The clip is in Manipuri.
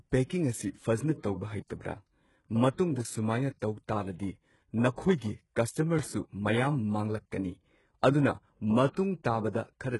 ꯄꯦꯀꯤꯡ ꯑꯁꯤ ꯐꯖꯟꯅ ꯇꯧꯕ ꯍꯩꯇꯕ꯭ꯔꯥ ꯃꯇꯨꯡꯗ ꯁꯨꯃꯥꯏꯅ ꯇꯧ ꯇꯥꯔꯗꯤ ꯅꯈꯣꯏꯒꯤ ꯀꯁꯇꯃꯔꯁꯨ ꯃꯌꯥꯝ ꯃꯥꯡꯂꯛꯀꯅꯤ ꯑꯗꯨꯅ ꯃꯇꯨꯡ ꯇꯥꯕꯗ ꯈꯔ